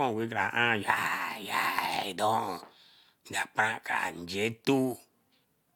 reka arani hie hie doen nka kparan kai nja etoo